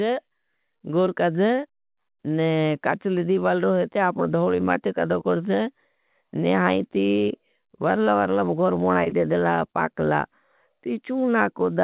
जे, गोर कर जे, ने काचली दीबाल रोहे थे। आपने धोली माट कड़ो कर जे, ने हाई ती वरला वरला गोर मनाई दे देला, पाकला। टी चूना कोड़ा,